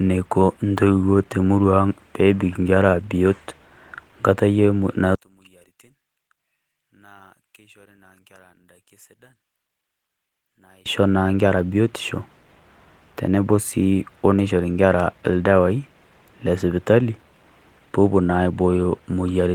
neiko intoiwuo te murua ang' pepik nkera biot nkata yie naata moyiaritin, naa keishori naa nkerra ndaiki sidan naishoo naa nkerra biotisho tenebo sii o neishorri nkerra ildawai le sipitali, pewuo naa aibooyo imoyiaritin.